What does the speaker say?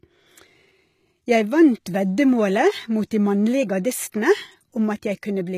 Jeg vant veddemålet mot de mannlige gardistene om at jeg kunne bli